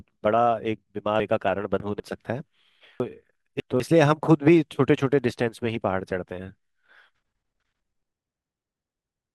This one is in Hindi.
बड़ा एक बीमार होने का कारण बन सकता है तो इसलिए हम खुद भी छोटे छोटे डिस्टेंस में ही पहाड़ चढ़ते हैं